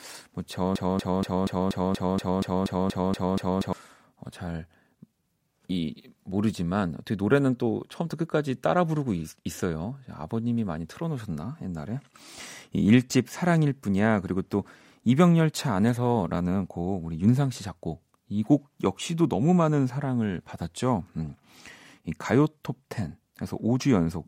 뭐 저는 어, 잘이 모르지만 어떻게 노래는 또 처음부터 끝까지 따라 부르고 있, 어요 아버님이 많이 틀어놓으셨나 옛날에 이 일집 사랑일 뿐이야 그리고 또 이병열차 안에서라는 곡 우리 윤상 씨 작곡 이 곡 역시도 너무 많은 사랑을 받았죠. 음. 이 가요 톱10에서 5주 연속